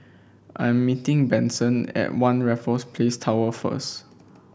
I'm meeting Benson at One Raffles Place Tower first